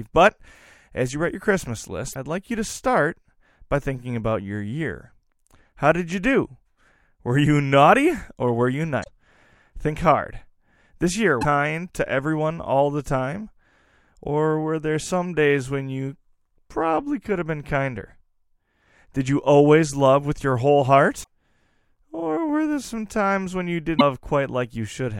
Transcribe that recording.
but as you write your Christmas lists, I'd like you to start by thinking about your year. How did you do? Were you naughty or were you nice? Think hard. This year, kind to everyone all the time? Or were there some days when you probably could have been kinder? Did you always love with your whole heart? Or were there some times when you didn't love quite like you should